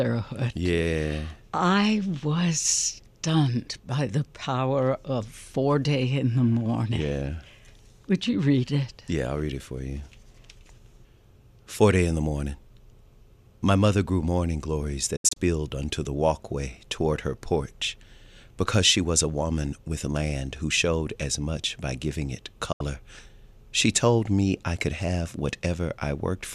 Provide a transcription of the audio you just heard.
motherhood. Yeah. I was stunned by the power of Foreday in the morning. Yeah. Would you read it? Yeah, I'll read it for you. Foreday in the morning. My mother grew morning glories that spilled onto the walkway toward her porch because she was a woman with land who showed as much by giving it color. She told me I could have whatever I worked